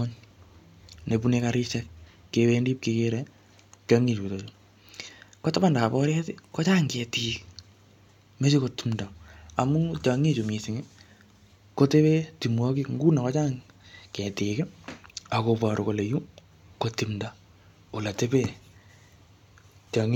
nebune karishiek kebendi ipkeker tiongik chutochu. Ko tabandab oret, kochang ketik, meche ko timdo. Amu tiongik chu missing, kotebe timwogik, nguno kochang ketik, akoboru kole yuu ko timdo ole tebe tiongik